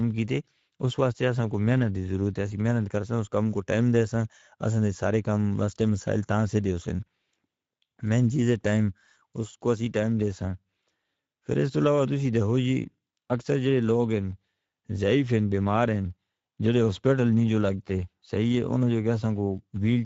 کیتے، اس واسطے ہمیں کوئی محنت دی ضرورت ہے، محنت کرساں اس کام کو ٹائم دے سان، اس نے سارے کام اس ٹیم مسائل تان سے دے سان، مین چیز ہے ٹائم، اس کو اسی ٹائم دے سان۔ پھر اس طرح وہ جی اکثر جو لوگ ہیں زائیف ہیں، بیمار ہیں، جو نے ہسپیٹل نہیں جو لگتے، صحیح ہے انہوں نے جو کیا سان کو ویل